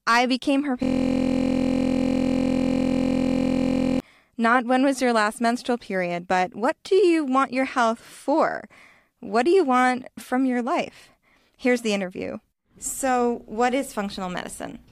I became her not when was your last menstrual period, but what do you want your health for? What do you want from your life? Here's the interview. So, what is functional medicine?